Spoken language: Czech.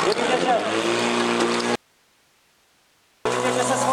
Je vidět, že, je vidět, že se s